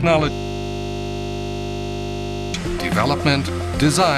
technology development, design,